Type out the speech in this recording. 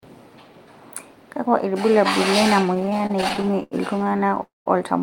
kakua irbulabol lena moyian naibungie iltunganak